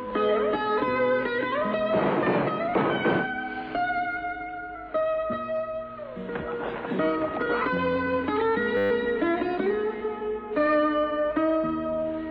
Thank you.